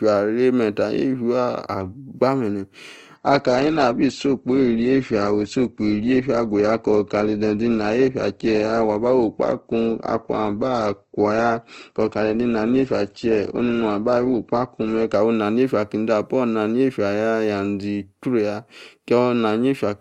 axemata, yefia, agba, bene, aka ham-ni nor so-okpo iri-yefia, aguya kor-kali, zeze ina yefia, kieya, waba wu-okpo, akun akwa aba kwoya, kor-kali-ze-ze ina yefia tie ya ono-nua, aba, wo-okpo, aku mem kawor, inyefia, ke-iza-apa or na yefia ya yaze-ichru-ya, kor na yefia,